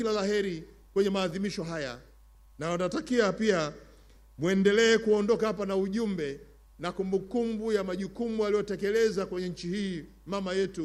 kila laheri kwenye maadhimisho haya, na anatakia pia mwendelee kuondoka hapa na ujumbe na kumbukumbu ya majukumu aliyotekeleza kwenye nchi hii mama yetu